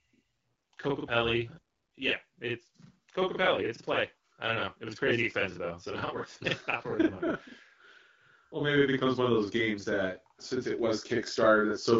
Kokopelli. Yeah, it's Kokopelli. It's a play. I don't know. It was crazy expensive though, so not worth it. not worth the money. well, maybe it becomes one of those games that since it was Kickstarter that so